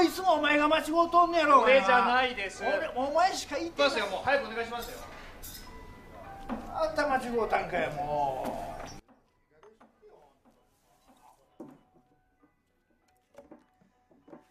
いつもお前が間違うとんねやろ俺じゃないです俺お前しか言ってますよもう早くお願いしますよあんた間違うたんかよもう